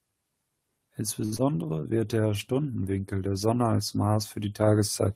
Insbesondere wird der Stundenwinkel der Sonne als Maß für die Tageszeit